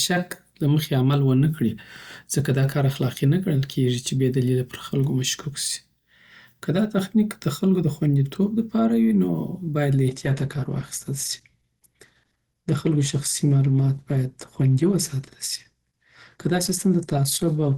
شک له مخی عمل ونه کړی ځکه دا کار اخلاقي نه ګڼل کېږي چی بې دلیله پر خلکو مشکوک سی که دا تخنیک د خلکو د خوندیتوب لپاره وي، نو باید له احتیاطه کار واخیستل شي. د خلکو شخصي معلومات باید خوندي وساتل شي. که دا سیستم د تعصب او